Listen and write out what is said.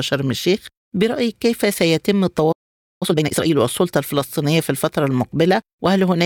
وشرم الشيخ برأيك كيف سيتم التواصل بين إسرائيل والسلطة الفلسطينية في الفترة المقبلة وهل هناك